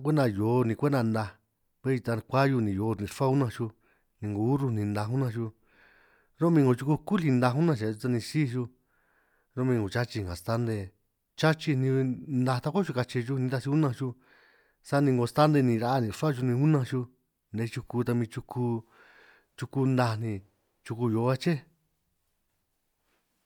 kwenta hio ni kwenta naj, bé ta kuahiu nin' rruhua unanj xuj 'ngo urruj ni naj unanj xuj, ro'min 'ngo chuku kú lij naj unanj xuj sani síj xuj, ro'min 'ngo chachij nga stane chachij ni naj takó xuj kache xuj, nitaj si unanj xuj sani 'ngo stane ni ra'a nin' rruhua xuj ni unanj xuj, nej chuku ta min chuku chuku naj ni chuku hio achéj.